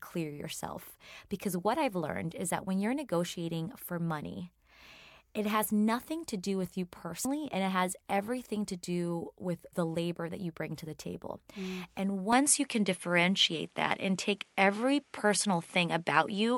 clear yourself. Because what I've learned is that when you're negotiating for money, it has nothing to do with you personally, and it has everything to do with the labor that you bring to the table. Mm. And once you can differentiate that and take every personal thing about you